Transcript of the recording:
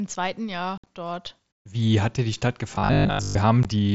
im zweiten Jahr dort. Wie hat dir die Stadt gefallen? Also wir haben die